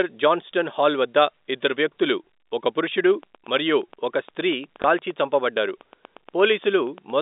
Johnston Hall వద్ద ఇద్దరు వ్యక్తులు, ఒక పురుషుడు మరియు ఒక స్త్రీ కాల్చి చంపబడ్డారు, పోలీసులు